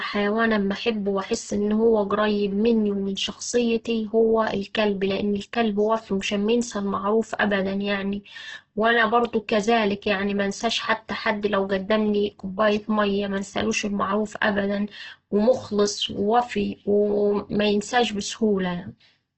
حيوان أما أحبه وأحس إن هوه قريب مني ومن شخصيتي هوه الكلب لأن الكلب وفي ومش أما ينسا المعروف أبدا يعني، وأنا برضه كذلك يعني منساش حتى حد لو قدملي كوباية ماية منسالوش المعروف أبدا ومخلص ووفي وو ومينساش بسهولة يعني.